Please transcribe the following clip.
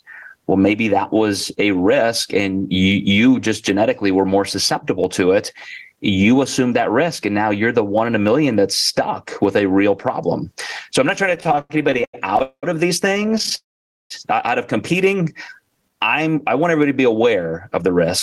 Well, maybe that was a risk and you, you just genetically were more susceptible to it you assume that risk and now you're the one in a million that's stuck with a real problem so i'm not trying to talk anybody out of these things uh, out of competing i'm i want everybody to be aware of the risks